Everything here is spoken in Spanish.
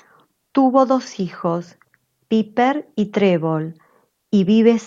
Tuvo dos hijos, Piper y Trevor y vive